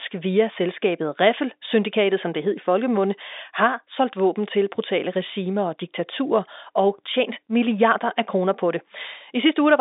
via selskabet Reffel, syndikatet som det hed i folkemunde, har solgt våben til brutale regimer og diktaturer og tjent milliarder af kroner på det. I sidste uge der var